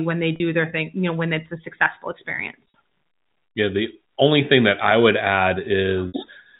when they do their thing you know when it's a successful experience yeah the only thing that i would add is